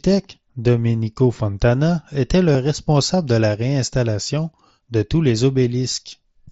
Domenico Fontana était le responsable de la réinstallation de tous les obélisques.